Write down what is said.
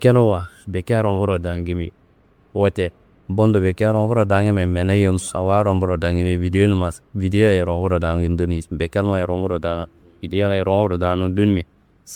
bikenuwa bikeya runguro dakimi. Wote, bundo bikeya ruwunguro dakimia, menun awa runguro dakimi vidiyonumma, vidiya ye runguro dangun dunuyi, bikenummayi ye runguro ta, vidiya ye runguro dangumu dunimi